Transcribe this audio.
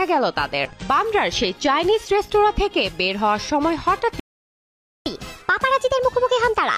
গেল তাদের বান্দ্রার সেই চাইনিজ রেস্তোরাঁ থেকে বের হওয়ার সময় হঠাৎই পাপারাজিদের মুখোমুখি হন তারা